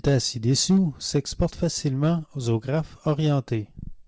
ci-dessus s'exportent facilement aux graphes orientés.